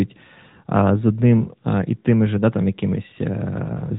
е, з одним і тими же да, там, якимись